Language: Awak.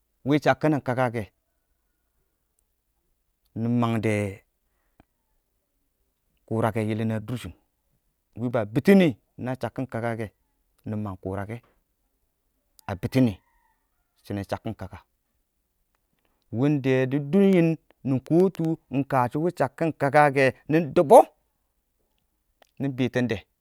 wɪɪn shabkin kakakɛ nɪ mangdɛ kʊrakɛ yɪlɪn nwatɔn durshɪn wɪɪn ba bitɛ nɪ wɪɪn shabkin kakakɛ nɪ mnag kɔrakɛ a bitɔ nɪ shinin shabkin kaka winda dɪ dub yɪn nɪ kɔɔtʊ win kashɔ wɪɪn shabkin kaka kiɪn dibɔ nɪ bitinde